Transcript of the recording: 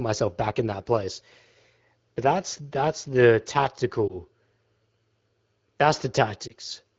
myself back in that place. But that's that's the tactical. That's the tactics.